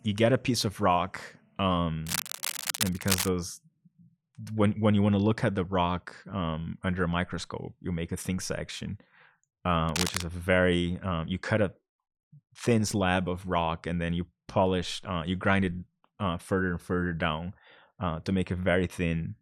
you get a piece of rock, um, and because those when when you want to look at the rock um, under a microscope, you make a thin section, uh, which is a very um, you cut a thin slab of rock and then you polish uh, you grind it uh, further and further down uh, to make a very thin